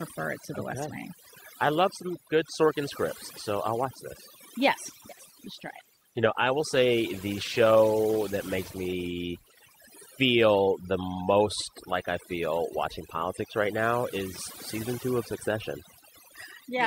prefer it to The okay. West Wing. I love some good Sorkin scripts, so I'll watch this. Yes, yes, you should try it. You know, I will say the show that makes me feel the most like I feel watching politics right now is season two of Succession. Yeah.